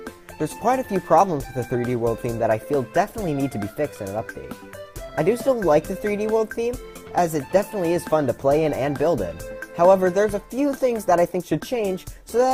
There's quite a few problems with the 3D World theme that I feel definitely need to be fixed in an update. I do still like the 3D World theme, as it definitely is fun to play in and build in, However, there's a few things that I think should change so that